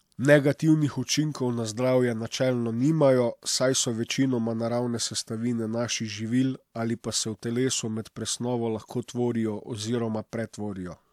Negativnih učinkov na zdravje načelno nimajo, saj so večinoma naravne sestavine naših živil ali pa se v telesu med presnovo lahko tvorijo oziroma pretvorijo.